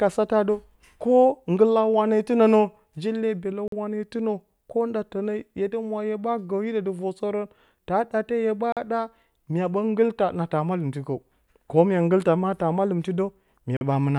ka satə adɨ koh gɨl ha waane tɨnə nə, ji-lee byelə waane tɨnə koh nda tənə hye dɨ mwa hye gə hiɗə dɨ ver sərə, taa ɗaate, hye ɓaa ɗa mya ɓə nggɨl ta na taa malɨmti kə, koh mya nggɨlta maa ta malɨmti də mye ɓa mɨna